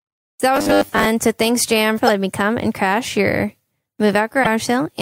So that was really fun. So, thanks, Jam, for letting me come and crash your move out garage sale